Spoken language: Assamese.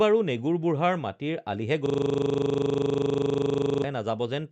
বাৰু নেগুৰ বুঢ়াৰ মাটিৰ আলিহে নাযাবা যেন